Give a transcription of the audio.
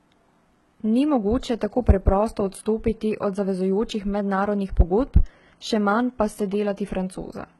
Ni mogoče tako preprosto odstopiti od zavezujočih mednarodnih pogodb, še manj pa se delati francoza.